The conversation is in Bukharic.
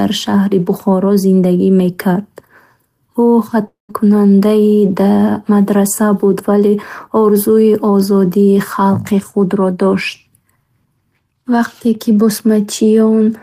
дар шаҳри Бухоро зиндагӣ мекард. Ӯ хатмкардаи мадраса буд, вале орзуи озодии халқи худро дошт. Вақте ки босмачиён